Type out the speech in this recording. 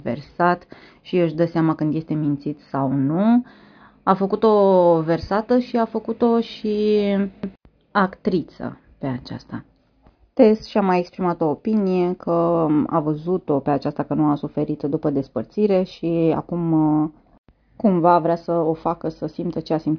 versat și își dă seama când este mințit sau nu. A făcut-o versată și a făcut-o și actriță pe aceasta. Tess și-a mai exprimat o opinie că a văzut-o pe aceasta că nu a suferit după despărțire și acum uh, cumva vrea să o facă să simtă ce a simțit